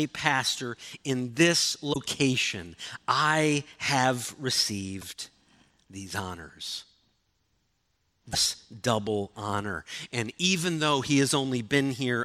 a pastor in this location, I have received these honors. This double honor. And even though he has only been here